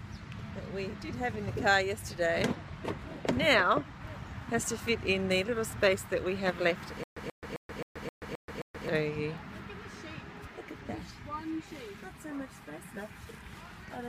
that we did have in the car yesterday now has to fit in the little space that we have left show you. Look at that. One sheep. Not so much space left. I